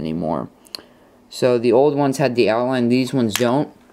anymore. So the old ones had the outline, these ones don't.